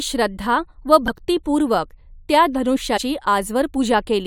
श्रद्धा व भक्तिपूर्वक त्या धनुष्याची आजवर पूजा केली.